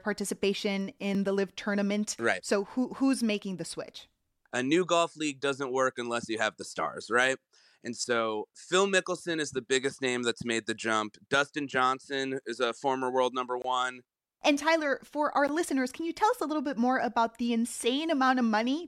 participation in the LIV tournament. Right. So who who's making the switch? A new golf league doesn't work unless you have the stars, right? And so Phil Mickelson is the biggest name that's made the jump. Dustin Johnson is a former world number one. And Tyler, for our listeners, can you tell us a little bit more about the insane amount of money